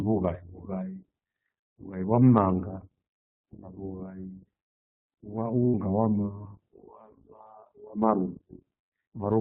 vughai, vughai wa mmanga na vughai wa unga wamaa- wamaa- wamarughu. Marughu